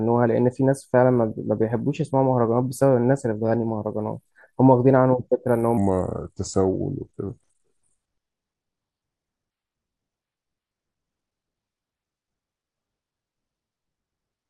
بيغنوها لان في ناس فعلا ما بي- ما بيحبوش يسمعوا مهرجانات بسبب الناس اللي بتغني مهرجانات هم واخدين عنهم فكرة ان هم تسول وكده